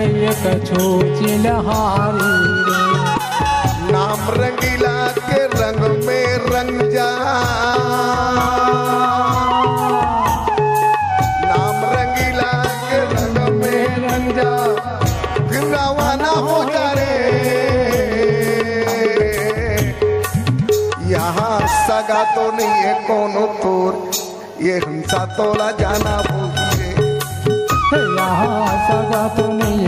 रंग में रंग जा नाम रंगीला के रंग में रंग जा फिर हो जा रे यहाँ सगा तो नहीं है कौन तोर ये हमसा तोला जाना बोल